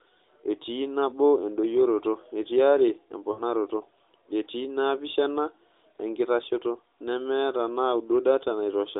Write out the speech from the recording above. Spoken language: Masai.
etii nabo endoyioroto, etii are emponaroto, etii naapishana enkitashoto, nemeeta naaudo data naitosha